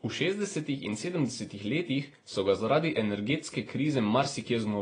V šestdesetih in sedemdesetih letih so ga zaradi energetske krize marsikje